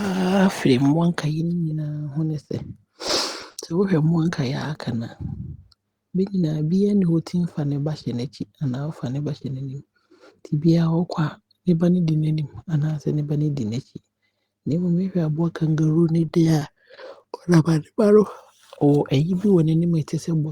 paa firi mmoa nkaeɛ no nyinaa ho ne sɛ, sɛ wohwɛ mmoa nkaeɛ no a aka no a,benyinaa biaa nni hɔ a bɛtumi fa ba hyɛ n'akyi anaa ɔfa ne ba hyɛ n'anim. Nti biaa ɔɔkɔ a ne mma no di n'anim anaasɛ ne ba no di N'akyi. Na mmom yɛhwɛ aboa kangaruu no deɛ a, ɔnam bɔtɔ